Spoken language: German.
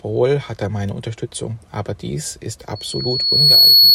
Cabrol hat da meine Unterstützung, aber dies ist absolut ungeeignet.